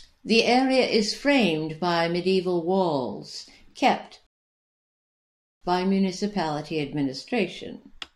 The area is framed by medieval walls kept by municipality administration.